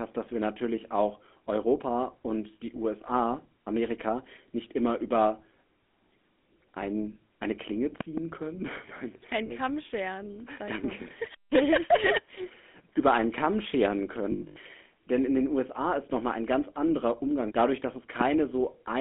hast, dass wir natürlich auch Europa und die USA, Amerika, nicht immer über ein, eine Klinge ziehen können. Ein Kamm scheren. Danke. über einen Kamm scheren können. Denn in den USA ist nochmal ein ganz anderer Umgang, dadurch, dass es keine so